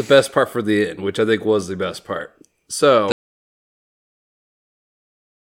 best part for the end, which I think was the best part. So